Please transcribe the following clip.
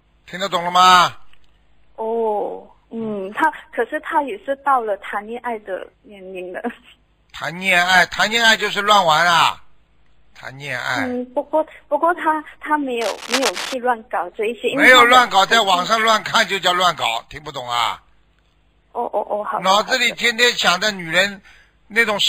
听得懂了吗？哦。嗯，他可是他也是到了谈恋爱的年龄了。谈恋爱，谈恋爱就是乱玩啊！谈恋爱。嗯，不过不过他他没有没有去乱搞这一些，没有乱搞，在网上乱看就叫乱搞，听不懂啊？哦哦哦，好。脑子里天天想着女人那种